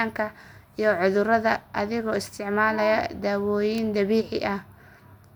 iyo cudurrada adigoo isticmaalaya daawooyin dabiici ah.